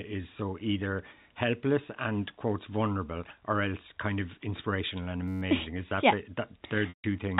is so either helpless and quotes vulnerable, or else kind of inspirational and amazing. Is that, yeah. the, that they're the two things?